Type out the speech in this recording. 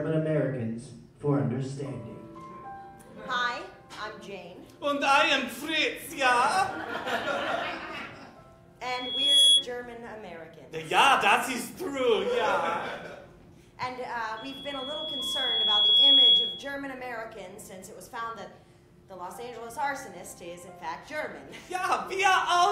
German Americans for understanding. Hi, I'm Jane. And I am Fritz, yeah? and we're German Americans. Yeah, that is true, yeah. and uh, we've been a little concerned about the image of German Americans since it was found that the Los Angeles arsonist is, in fact, German. Yeah, we are all